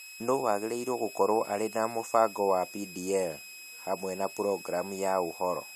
Nũũ wagĩrĩirũo gũkorũo arĩ na mũbango wa DPL, hamwe na programu na ũhoro?